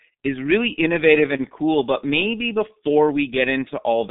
is really innovative and cool, but maybe before we get into all